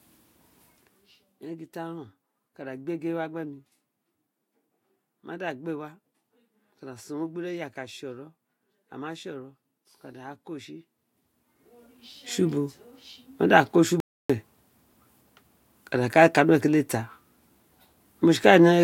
mi a egin tan ren o a ka da gbe egn wa abemi a ma da gbe wa mo ka da sãn ogho gbị ireye a ka dá tsi óró a ma tsi oro, a ki daá ko tsi tsi ubo a ma da ko tsi ubò nulwe mo ka da ka ka ni ubo temi kpe ta di mo tsikale